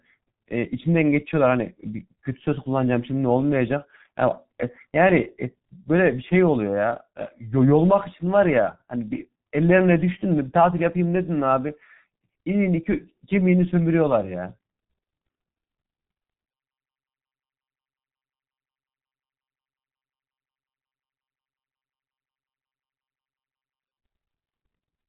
e, içimden geçiyorlar. Hani bir kötü söz kullanacağım şimdi olmayacak. Ya, e, Yani, e, böyle bir şey oluyor ya. E, yo- Yolmak için var ya hani bir ellerine düştün mü bir tatil yapayım dedin mi abi? İliğini kö- kemiğini sömürüyorlar ya.